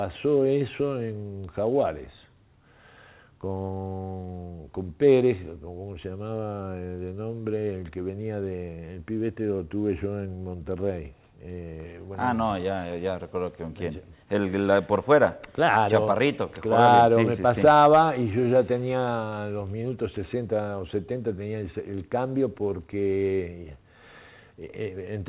pasó eso en Jaguares, con, con Pérez, como se llamaba eh, de nombre, el que venía de... El pibe este lo tuve yo en Monterrey. Eh, ah, no, ya, ya recuerdo que con quién. El, por fuera. Claro. Chaparrito. claro, me pasaba y yo ya tenía los minutos 60 o 70, tenía el, cambio porque eh, eh,